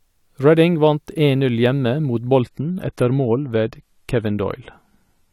Reading vant 1-0 hjemme mot Bolton etter mål ved Kevin Doyle.